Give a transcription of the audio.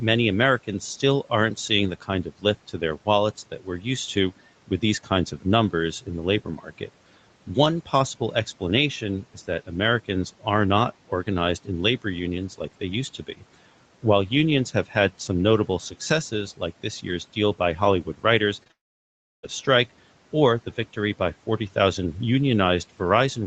many Americans still aren't seeing the kind of lift to their wallets that we're used to with these kinds of numbers in the labor market. One possible explanation is that Americans are not organized in labor unions like they used to be. While unions have had some notable successes, like this year's deal by Hollywood writers a strike, or the victory by 40,000 unionized Verizon